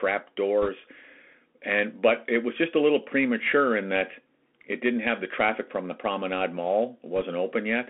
trap doors, and but it was just a little premature in that it didn't have the traffic from the Promenade Mall. It wasn't open yet.